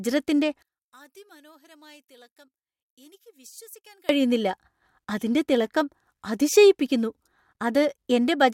വജ്രത്തിന്‍റെ അതിമനോഹരമായ തിളക്കം എനിക്ക് വിശ്വസിക്കാൻ കഴിയുന്നില്ല! അതിന്‍റെ തിളക്കം അതിശയിപ്പിക്കുന്നു , അത് എന്‍റെ